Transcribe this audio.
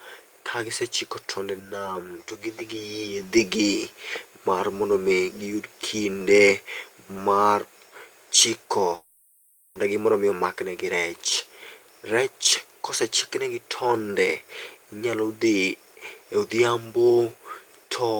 kagisechiko tonde e nam to gi thi gi yiethigi mar mondo mi oyud kinde mar chiko tondegi mondo mi omaknegi rech, rech kosechiknegi tonde, inyalo thi odhiambo to